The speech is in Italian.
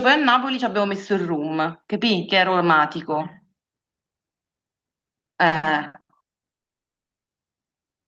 poi a Napoli ci abbiamo messo il rum, capì? Che era aromatico. Eh.